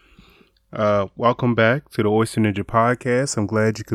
Uh, welcome back to the Oyster Ninja podcast. I'm glad you could